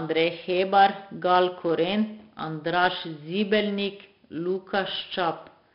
Andrej Hebar, Gal Koren, Andraž Zibelnik, Luka Ščap.